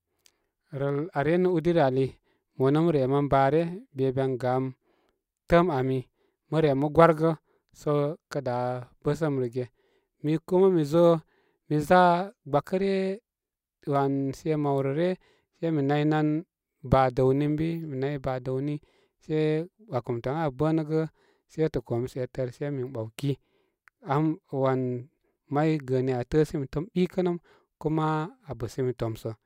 rəl aa re nə udi rə ali mo nə mə re man baa rgə be ben gam təəm ami mə re mə gwargə sə kə da bəsəm rə ge mi kum mi zo mi za gbakəryə wan she may rə rya se mi naynan baa dəwni ən bi, mi nay baa dəwni se bakum ta ən aa bə nə gə shetə kome sa etəarse min ɓawki am wan may gəəni ai aa təəsimi təəm ɓikənəm kuma a bəsimi tomsə.